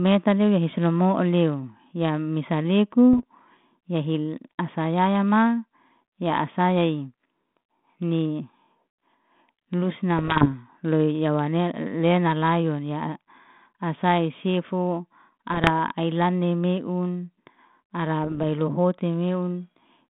metaleo ya hisno moleo, ya misa leku ya hil asayaya ma ya asa ai, ni nus nama loy ya wanel lena layun ya asai sefu, ara ai lani meun, ara bailu huti meun,